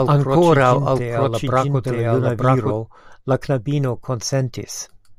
Ankoraŭ alkroĉiĝinte al la brako de la juna viro, la knabino konsentis: